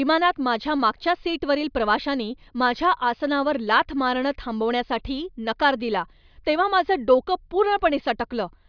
विमानात माझ्या मागच्या सीटवरील प्रवाशानी माझ्या आसनावर लाथ मारणं थांबवण्यासाठी नकार दिला तेव्हा माझं डोकं पूर्णपणे सटकलं